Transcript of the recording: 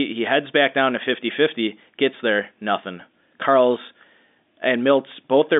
he heads back down to 50 50, gets there, nothing. Carl's and Milt's, both their